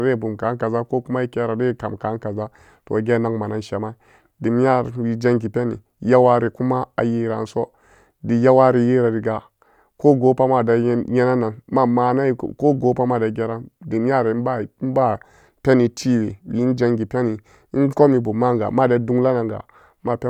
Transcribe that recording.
rebumkaan kaza kokuma ekerare kam ka'an kaza to geen nagma nan sheman dim nya wijangi peni yeware kuma ayera'anso yeware yerariga ko goo put made nyena nan ma'nan ko goo pa made geran dim n yare mba penitiwe wii enjangi peni enkomi bum ma'anga made dunglananga